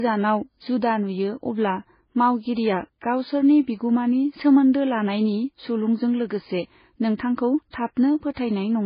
गोजानाव जुदा नुयो अब्ला मावगिरिया गावसोरनि बिगुमानि सोमोन्दो लानायनि सुलुंजों लोगोसे नोंथांखौ थाबनो फोथाइनाय